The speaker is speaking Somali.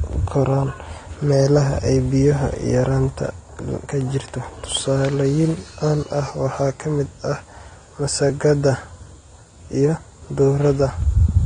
koraan meelaha ay biyo yaraanta ka jirto. Tusaalooyin caan ah waxaa ka mid ah masagada iyo durrada